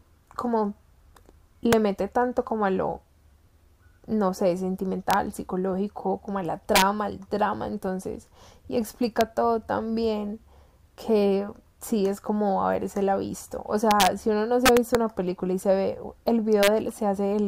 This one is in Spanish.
como le mete tanto como a lo no sé, sentimental, psicológico, como a la trama, al drama, entonces, y explica todo tan bien que sí es como haberse la visto. O sea, si uno no se ha visto una película y se ve el video, de, se hace el